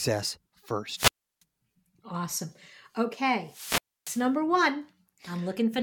success first. Awesome. Okay. number one. I'm looking for